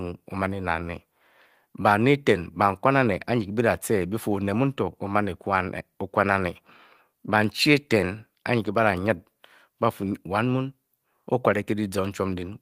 amu o-men ene ano bane eten, ba-kwan ane, anyi ke byece byi-fu, onet mun o-man ekwan ane banchi eten to, anyi ke badenyit ba-fu, wan muu o-kwane ke